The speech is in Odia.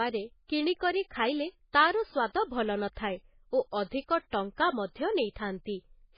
କିଣିକରି ଖାଇଲେ ତାର ସ୍ୱାଦ ଭଲ ନଥାଏ ଓ ଅଧିକ ଟଙ୍କା ମଧ୍ୟ ନେଇଥାନ୍ତି